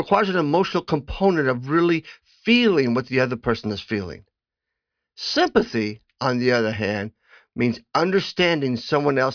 requires an emotional component of really feeling what the other person is feeling. Sympathy, on the other hand, means understanding someone else's